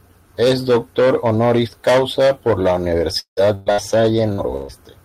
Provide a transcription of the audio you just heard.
Es Doctor Honoris Causa por la Universidad La Salle Noroeste.